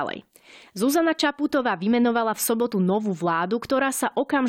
ďalej. Zuzana Čaputová vymenovala v sobotu novú vládu, ktorá sa okamžite